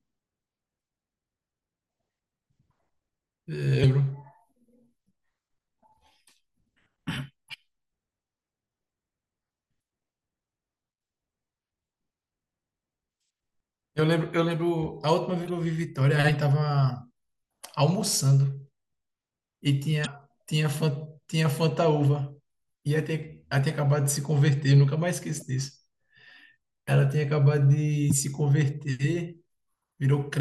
É, lembro. Eu lembro, eu lembro, a última vez que eu vi Vitória, a gente tava almoçando e tinha, tinha, fan- tinha Fantaúva. E até até aí acabado de se converter, nunca mais esqueço disso. Ela tinha acabado de se converter, virou